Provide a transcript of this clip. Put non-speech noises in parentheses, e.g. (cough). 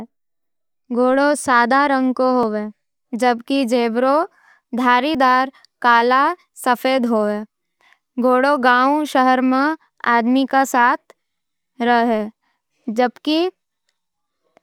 घोड़ा सादा रंग को होवे, जबकि जेबरा धारीदार काला-सफेद होवे। घोड़ा गाँव-शहर में आदमी के साथ रहवे, (hesitation) पर